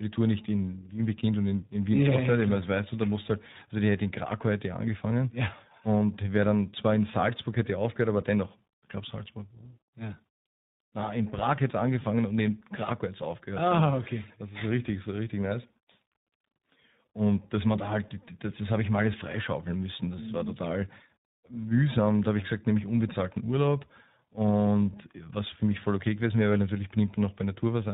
die Tour nicht in Wien beginnt und in, in Wien ja, aufhört. meine, das weißt du, da musst du halt, also die hätte in Krakau hätte angefangen ja. und wäre dann zwar in Salzburg hätte aufgehört, aber dennoch, ich glaube Salzburg, oder? Ja. Na, in Prag hätte es angefangen und in Krakau hätte es aufgehört. Ah, genau. okay. Also so richtig, so richtig nice. Und dass man da halt, das, das habe ich mal alles freischaufeln müssen. Das war mhm. total, mühsam. Da habe ich gesagt, nämlich unbezahlten Urlaub. Und was für mich voll okay gewesen wäre, weil natürlich benimmt man noch bei der Tour was